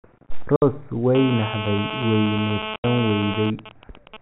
Rose way naxday - way neefsan wayday.